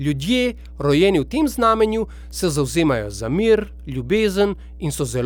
Ljudje, rojeni v tem znamenju, se zavzemajo za mir, ljubezen in so